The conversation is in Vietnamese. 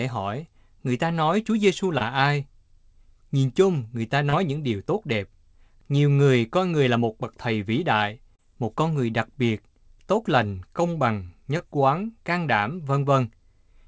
hỏi, người ta nói Chúa Giêsu là ai? Nhìn chung, người ta nói những điều tốt đẹp. Nhiều người coi người là một bậc thầy vĩ đại, một con người đặc biệt, tốt lành, công bằng, nhất quán, can đảm, vân vân.